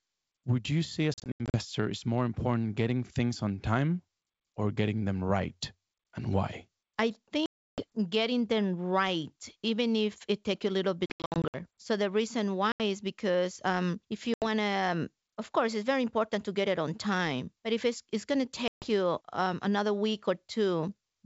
Would you say as an investor is more important getting things on time or getting them right? And why? I think getting them right, even if it take you a little bit longer. So the reason why is because um, if you want to, um, of course, it's very important to get it on time. But if it's, it's going to take you um, another week or two,